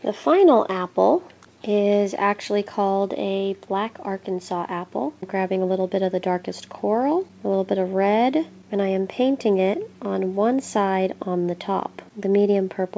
The final apple is actually called a black Arkansas apple. I'm grabbing a little bit of the darkest coral, a little bit of red, and I am painting it on one side on the top. The medium purple